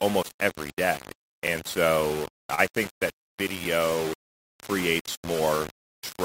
almost every day. And so I think that video creates more